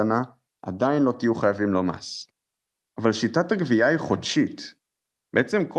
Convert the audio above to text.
השנה, עדיין לא תהיו חייבים לו מס. אבל שיטת הגבייה היא חודשית. בעצם כל